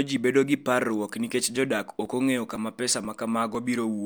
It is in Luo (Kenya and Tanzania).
ji bedo gi parruok nikech jodak ok ong’eyo kama pesa ma kamago biro